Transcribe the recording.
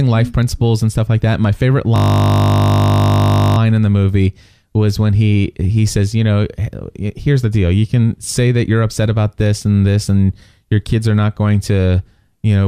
life principles and stuff like that. My favorite line in the movie was when he he says, you know, here's the deal. You can say that you're upset about this and this, and your kids are not going to, you know,